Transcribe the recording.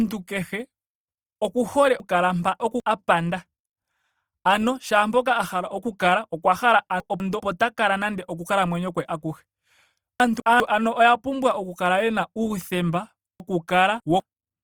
omuntu kehe oku hole oku kala mpa a panda. ano shaampoka a hala oku kala okwa hala andola opo ta kala ando oku kalamwenyo kwe akuhe. Aantu ano oya pumbwa oku kala yena uuthemba woku kala